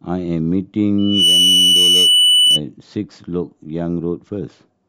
I am meeting Randolph at Sixth Lok Yang Road first